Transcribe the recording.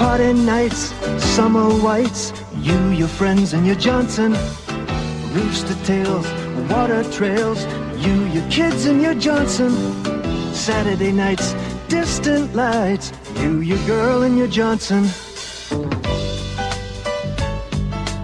Party nights, summer whites. You, your friends, and your Johnson. Rooster tails, water trails. You, your kids, and your Johnson. Saturday nights, distant lights. You, your girl, and your Johnson.